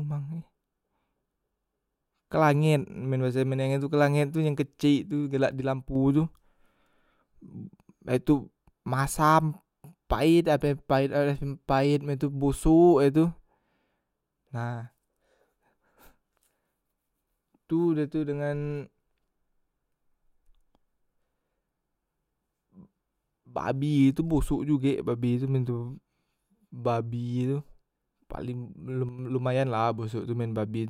umang ni kelanyet men base e tu kelanyet tu yang kecik tu galak di lampu tu, ha tu masam, pait ape pait alasam pait bosok he tu, nah tu da tu dengan babi tu bosok juge babi tu men tu babi tu paling belom lumayan lah bosok tu men babi